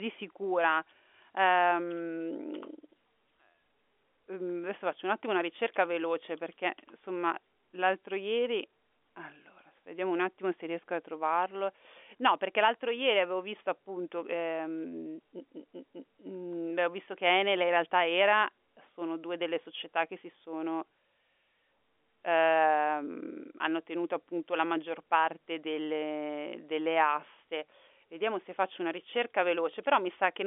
sicura. Um, Ehm, adesso faccio un attimo una ricerca veloce perché insomma l'altro ieri allora, vediamo un attimo se riesco a trovarlo. No, perché l'altro ieri avevo visto appunto, ehm, avevo visto che Enel in realtà era, sono due delle società che si sono, ehm, hanno tenuto appunto la maggior parte delle, delle aste. Vediamo se faccio una ricerca veloce, però mi sa che